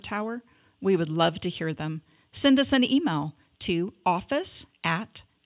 Tower? We would love to hear them. Send us an email to office at